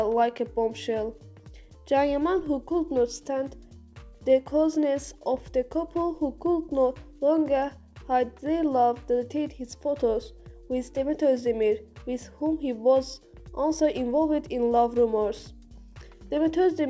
like a bombshell. Can Yaman who could not stand the closeness of the couple who could no longer hide their love deleted his photos with Demet Özdemir with whom he was also involved in love rumors. Demet Özdemir